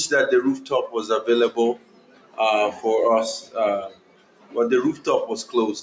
that the rooftop was available uh, for us. Uh, but the rooftop was closed,